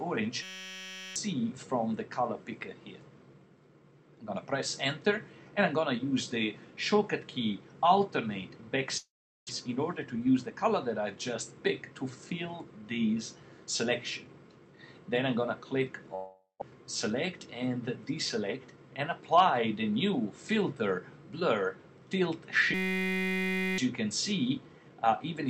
orange, see from the color picker here. I'm going to press enter and I'm gonna use the shortcut key alternate backspace in order to use the color that I've just picked to fill this selection. Then I'm gonna click select and deselect and apply the new filter blur tilt shift. As you can see, uh, even